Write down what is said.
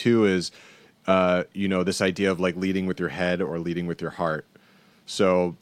too is uh, you know this idea of like leading with your head or leading with your heart. So